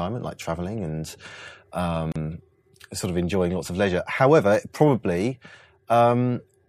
retirement, like traveling and um, sort of enjoying lots of leisure. However, probably, um,